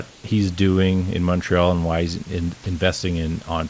he's doing in Montreal and why he's in investing in